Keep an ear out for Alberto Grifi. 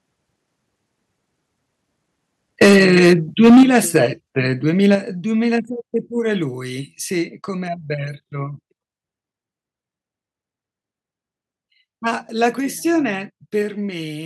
Eh, 2007, 2000 2007 pure lui, sì, come Alberto. Ma la questione per me,